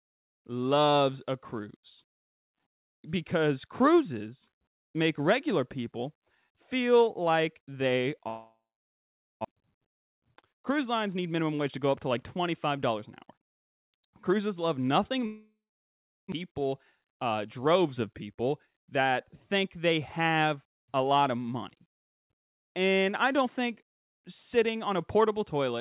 loves a cruise because cruises make regular people feel like they Cruise lines need minimum wage to go up to like $25 an hour. Cruises love nothing people, uh, droves of people that think they have a lot of money. And I don't think sitting on a portable toilet